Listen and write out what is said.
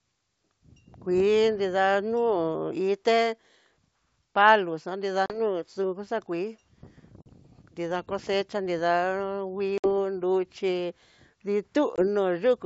kuii nruda nu ité paloxa nrida nuxu, xakui, nida cosecha, nrida nguió nruchi nrituno no'o yuku